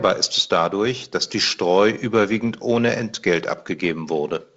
ist es dadurch, dass die Streu überwiegend ohne Entgelt abgegeben wurde.